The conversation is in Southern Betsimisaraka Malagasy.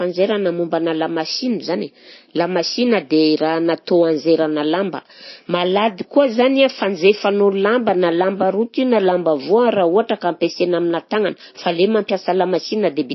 fanjairina, mombanà lamasinina zany, lamasinina dia raha natao hanzairana lamba, malady koa zany a fanjaifanao lamba na lamba rota io na lamba voa raha ohatra ka ampiasaina aminà tagnana fa aleo mampiasa lamasinina dia